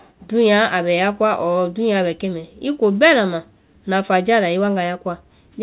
dúunya bɛ ya koa ɔɔ dúunyaa bɛ kɛ́mɛɛ, i ko bɛɛna ma nafajáa la i waŋga ya koa, ya